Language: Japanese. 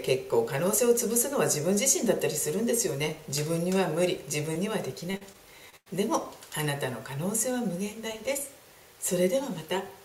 結構可能性を潰すのは自分自身だったりするんですよね自分には無理自分にはできないでもあなたの可能性は無限大ですそれではまた